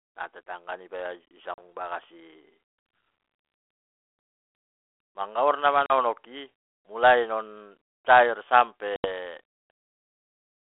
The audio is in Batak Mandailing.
tetangga niba abagas i, manggaor-gaor na ma anhonok, mulai non cair ia same